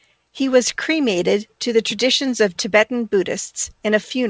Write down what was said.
He was cremated to the traditions of Tibetan Buddhists in a funeral